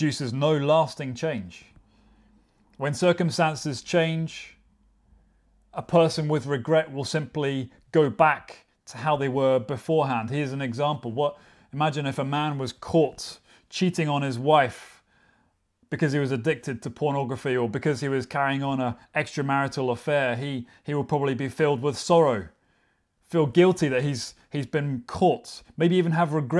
produces no lasting change. When circumstances change, a person with regret will simply go back to how they were beforehand. Here's an example. What imagine if a man was caught cheating on his wife because he was addicted to pornography or because he was carrying on an extramarital affair, he, he will probably be filled with sorrow feel guilty that he's he's been caught, maybe even have regret